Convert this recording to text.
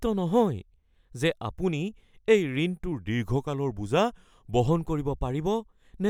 নহয় যে আপুনি এই ঋণটোৰ দীৰ্ঘকালৰ বোজা বহন কৰিব পাৰিব